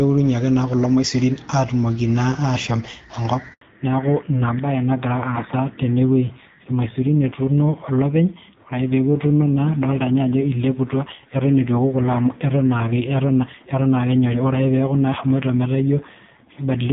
pemeurunyie naa ake kulo maisurin aatumoki naa aashom enkop neeku ina baye nagira aasa tenewei irmaisurin etuuno openly ore ake peeku etuuno naa idoltaa naa ajo eileputua eton eitu ewoku kulo amu eton naa ake enyorii neeku naa eshomoita metaa ijo eibadilishe